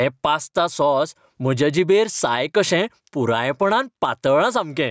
हें pasta sauce म्हज्या जिबेर साय कशें पुरायपणान पातळ्ळां सामकें.